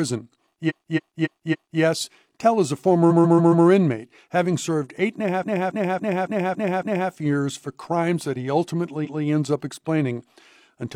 prison. Yes, Tell is a former inmate, having served eight and a half years for crimes that he ultimately ends up explaining. Until